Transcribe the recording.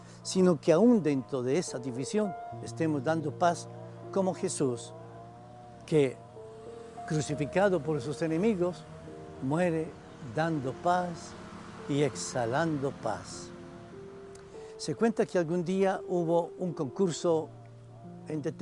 sino que aún dentro de esa división estemos dando paz como Jesús, que crucificado por sus enemigos, muere dando paz y exhalando paz. Se cuenta que algún día hubo un concurso en